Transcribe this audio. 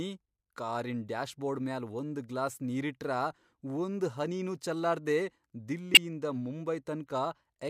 ಕಾರಿನ್ dashboard ಮ್ಯಾಲ್ ಒಂದ್ glass ನೀರಿಟ್ರ, ಒಂದ್ ಹನಿನೂ ಚಲ್ಲಾರ್ದೇ ದಿಲ್ಲಿಯಿಂದ ಮುಂಬೈ ತನ್ಕ